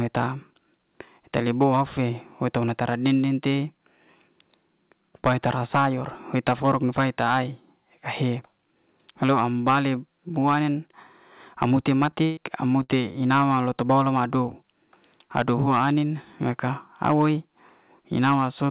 eta he ta'le boa'hafe we tona tara din- ding te para sayur, eta forok nu fai ta'ai ka he halo'an am bale bua'nen am huti'matik, am huti inama lo to bo'lo ma aduh, aduh'fu ai'nin meka awoi ina'wa sota